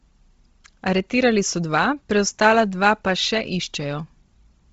Aretirali so dva, preostala dva pa še iščejo.